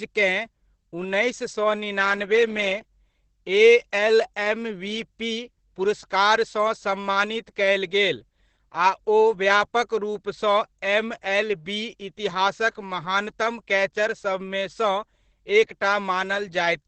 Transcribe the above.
उन्नैस सए निनानबेमे, ए.एल.एम.वी.पी. पुरस्कारसँ सम्मानित कयल गेल आ ओ व्यापक रूपसँ एम.एल.बी.इतिहासक महानतम कैचर सभमेसँ एकटा मानल जाइत